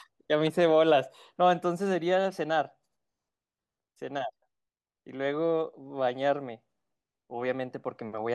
ya me hice bolas. No, entonces sería cenar, cenar y luego bañarme, obviamente porque me voy